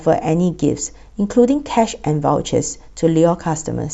any gifts including cash and vouchers to lure customers